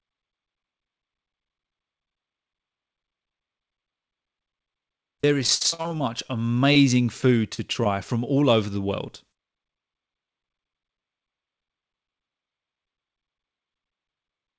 There is so much amazing food to try from all over the world.